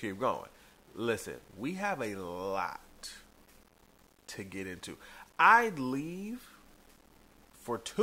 keep going. Listen, we have a lot to get into. I'd leave for two